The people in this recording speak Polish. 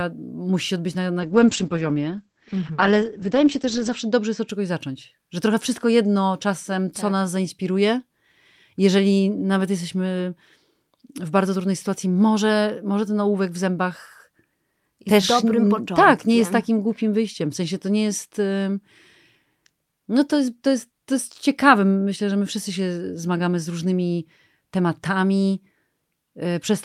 musi się odbyć na, na głębszym poziomie, Mhm. Ale wydaje mi się też, że zawsze dobrze jest od czegoś zacząć. Że trochę wszystko jedno czasem, co tak. nas zainspiruje. Jeżeli nawet jesteśmy w bardzo trudnej sytuacji, może, może ten ołówek w zębach jest też, dobrym początkiem. Tak, nie jest takim głupim wyjściem. W sensie to nie jest... No to jest, to jest, to jest ciekawe. Myślę, że my wszyscy się zmagamy z różnymi tematami, y, przez to